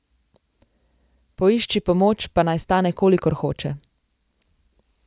Poišči pomoč, pa naj stane, kolikor hoče.